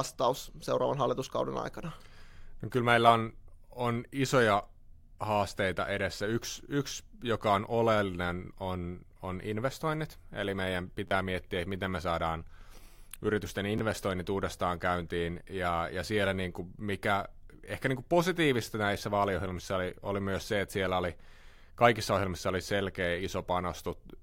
vastaus seuraavan hallituskauden aikana? No kyllä meillä on on isoja haasteita edessä. Yksi, yksi joka on oleellinen, on, on investoinnit. Eli meidän pitää miettiä, miten me saadaan yritysten investoinnit uudestaan käyntiin. Ja, ja siellä niin kuin mikä ehkä niin kuin positiivista näissä vaaliohjelmissa oli, oli myös se, että siellä oli kaikissa ohjelmissa oli selkeä iso panostus